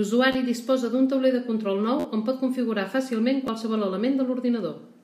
L'usuari disposa d'un tauler de control nou on pot configurar fàcilment qualsevol element de l'ordinador.